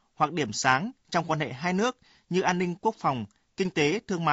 hoặc điểm sáng trong quan hệ hai nước như an ninh quốc phòng, kinh tế, thương